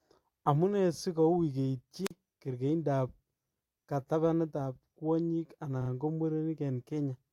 Amunee sikowuui keityi kerkeindap katabanetab kwonyik anan ko murenik en kenya ?